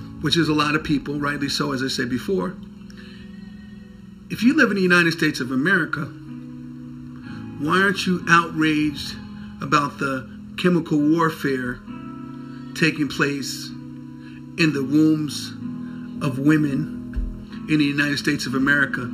which is a lot of people, rightly so, as I said before, if you live in the United States of America, why aren't you outraged about the chemical warfare taking place in the wombs of women in the United States of America